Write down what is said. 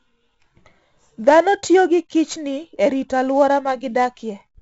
Dhano tiyo gi kichdni e rito alwora ma gidakie.